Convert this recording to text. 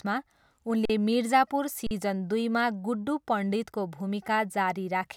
उनले मिर्जापुर सिजन दुईमा गुड्डू पण्डितको भूमिका जारी राखे।